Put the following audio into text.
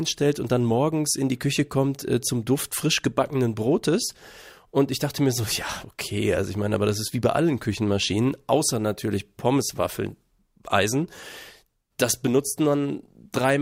voreinstellt und dann morgens in die Küche kommt äh, zum Duft frisch gebackenen Brotes und ich dachte mir so, ja, okay, also ich meine, aber das ist wie bei allen Küchenmaschinen, außer natürlich Pommeswaffeln, Eisen. Das benutzt man dreimal